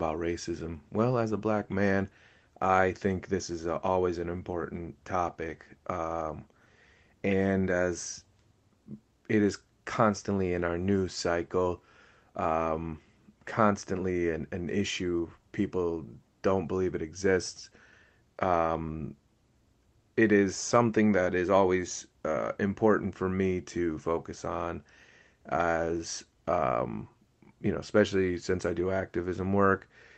about racism. Well, as a black man, I think this is a, always an important topic, um, and as it is constantly in our news cycle, um, constantly an, an issue people don't believe it exists. Um, it is something that is always uh, important for me to focus on as um, you know especially since i do activism work